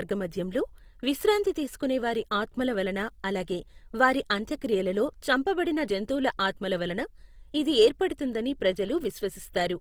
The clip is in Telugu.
మార్గమధ్యంలో విశ్రాంతి తీసుకునే వారి ఆత్మల వలన, అలాగే వారి అంత్యక్రియలలో చంపబడిన జంతువుల ఆత్మల వలన ఇది ఏర్పడుతుందని ప్రజలు విశ్వసిస్తారు.